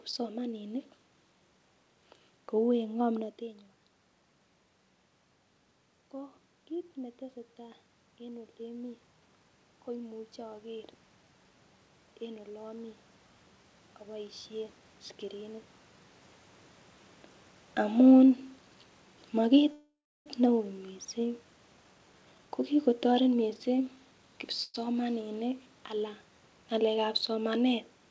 kipsomaninik kou en ngomnotenywan ko kit netesetai en oleomii iboishen scrinit amun mikit neu missing ko kikotoret missing kipsomaninik Alan ngalekab somanet